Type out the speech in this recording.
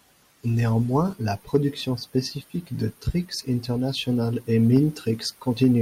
Néanmoins la production spécifique de Trix International et Minitrix continue.